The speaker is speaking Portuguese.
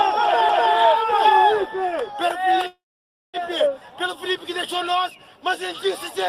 Felipe! Pelo Felipe! Pelo Felipe que deixou nós, mas ele disse